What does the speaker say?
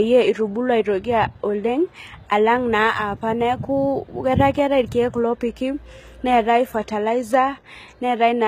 peyie itubulu aitoki uh oleng alang naa apa neku etaa keetae irkeek lopiki neetae fertilizer neetae